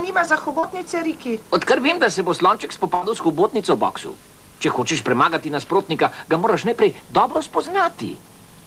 zanima za hobotnice Riki? Odkar vem, da se bo slonček spopadel s hobotnico v boksu. Če hočeš premagati nasprotnika, ga moraš najprej dobro spoznati.